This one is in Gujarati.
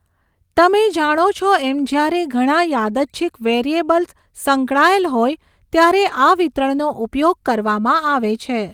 તમે જાણો છો એમ જ્યારે ઘણા યાદચ્છિક વેરિયેબલ્સ સંકળાયેલ હોય ત્યારે આ વિતરણનો ઉપયોગ કરવામાં આવે છે.